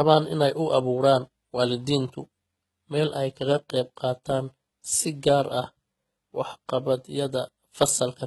rabaan inay u abuuraan waalidiintu meel ay kaga qayb qaataan si gaar ah waxqabadyada fasalka